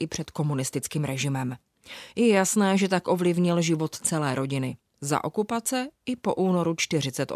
i před komunistickým režimem. Je jasné, že tak ovlivnil život celé rodiny. Za okupace i po únoru 48.